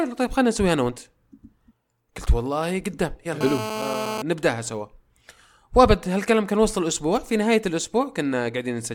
طيب طيب خلينا نسويها انا وانت قلت والله قدام يلا حلو آه نبداها سوا وابد هالكلام كان وسط الاسبوع في نهايه الاسبوع كنا قاعدين نسجل